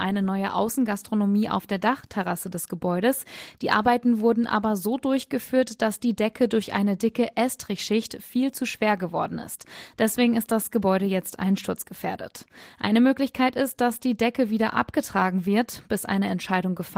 eine neue Außengastronomie auf der Dachterrasse des Gebäudes, die Arbeiten wurden aber so durchgeführt, dass die Decke durch eine dicke Estrichschicht viel zu schwer geworden ist. Deswegen ist das Gebäude jetzt einsturzgefährdet. Eine Möglichkeit ist, dass die Decke wieder abgetragen wird. Bis eine Entscheidung gefallen